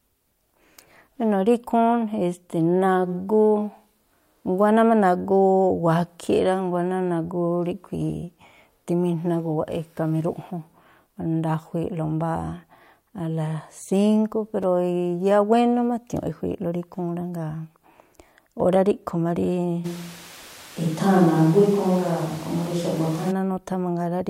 Wéno̱ rí ikhúún e̱ste̱ nagú, nguáná má nagú wakhíꞌ rá, nguáná nagú ríꞌkhui̱ timijnagu̱wa̱ꞌ e̱ka̱ miruꞌjun, ndajui̱i̱ꞌlo mbáá a la sínkú, pero yáá wénú má a̱tiu̱nꞌ ejui̱i̱ꞌlo rí ikhúún rá. Jngáa̱ órá ríꞌkhui̱ má rí i̱tháa̱n nagú ikhúún. Jngáa̱ komo rí xa̱bu̱ thana nutha mangaa rá